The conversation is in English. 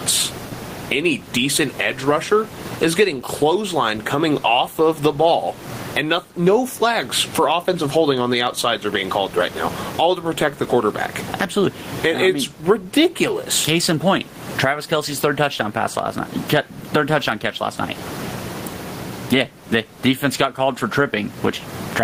any decent edge rusher is getting clothesline coming off of the ball. And no, no flags for offensive holding on the outsides are being called right now, all to protect the quarterback. Absolutely. And I it's mean, ridiculous. Case in point, Travis Kelce's third touchdown pass last night, third touchdown catch last night. Yeah, the defense got called for tripping, which